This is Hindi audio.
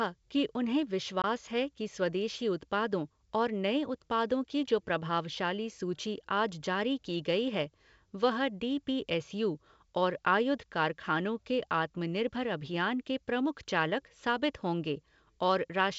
कि उन्हें विश्वास है कि स्वदेशी उत्पादों और नए उत्पादों की जो प्रभावशाली सूची आज जारी की गई है, वह डी पी एस यू और आयुध कारखानों के आत्मनिर्भर अभियान के प्रमुख चालक साबित होंगे और राष्ट्रीय